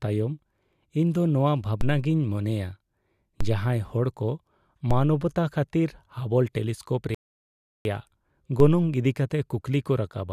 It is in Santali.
ᱛᱟᱭᱚᱢ , ᱤᱧ ᱫᱚ ᱱᱚᱶᱟ ᱵᱷᱟᱵᱱᱟ ᱜᱤᱧ ᱢᱚᱱᱮᱭᱟ ᱡᱟᱦᱟᱸᱭ ᱦᱚᱲ ᱠᱚ ᱢᱟᱱᱚᱵᱚᱛᱟ ᱠᱷᱟᱹᱛᱤᱨ ᱦᱟᱵᱚᱞ ᱴᱮᱞᱤᱥᱠᱳᱯ ᱨᱮᱭᱟᱜ ᱜᱚᱱᱚᱝ ᱤᱫᱤ ᱠᱟᱛᱮ ᱠᱩᱠᱞᱤ ᱠᱚ ᱨᱟᱠᱟᱵᱟ